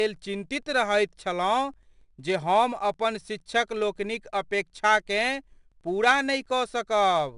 लेल चिन्तित रहैत छलहुँ जे हम अपन शिक्षक लोकनिक अपेक्षाकेँ पूरा नहि कऽ सकब।